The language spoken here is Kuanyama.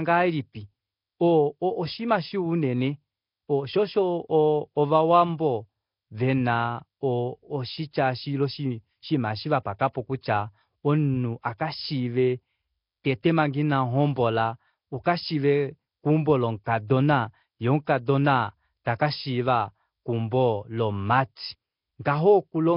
ngahelipi oo oshinima shiwa unene oo shoo osho ovawambo vena oshitya eshi ile oshinima eshi vapakapo kutya omunhu akashiive tete manga inamuhombola akashiive keumbo lomukadona yee omukadona taka shiiva keumbo lomumati ngaho